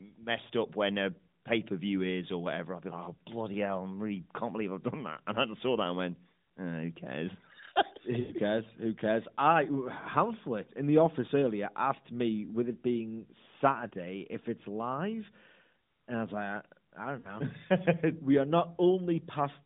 messed up when a pay per view is or whatever, I'd be like, "Oh bloody hell, I'm really can't believe I've done that." And I saw that and went, uh, "Who cares?" Who cares? Who cares? I Hamlet in the office earlier asked me with it being Saturday if it's live, and I was like. I don't know. we are not only past